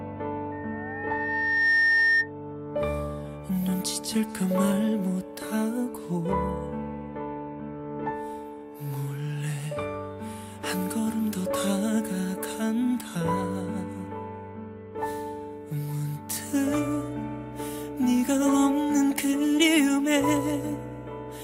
잊을까 그 말 못하고 몰래 한 걸음 더 다가간다 문득 네가 없는 그리움에